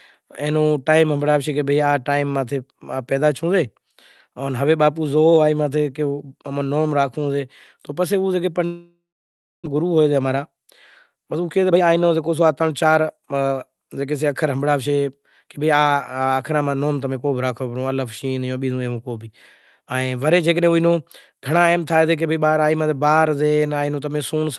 ایم مانڑو ایئاں بھگتاں کن فاہی زائے، پسے موٹو تھیسے کرشیں ننکی عمر میں پسے او ویواہ ناں قرض بھری بھری موٹو تھائے تو اوئے نوں اولاد بی ویواہ کرائے ایم اینو کو ٹیم ئی نہیں زڑے زکو آپرے فیوچر ہاروں کو کام کرے